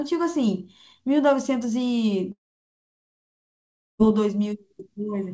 antigo assim, mil e novecentos e ou 2000 e coisa.